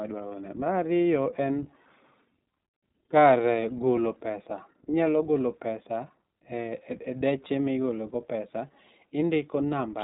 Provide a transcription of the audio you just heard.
idwa orone. Mar ariyo, en kar golo pesa inyalo golo pesa e e deche migolo go pesa indiko namba